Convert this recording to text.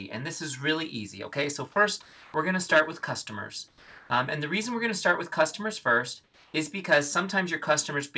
And this is really easy, okay? So first, we're going to start with customers. Um, and the reason we're going to start with customers first is because sometimes your customers